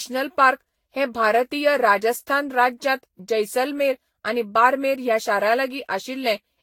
national park' हें भारतीय राजस्थान राज्यांत जैसलमेर आनी बार्मेर ह्या शारांलागीं आशिल्लें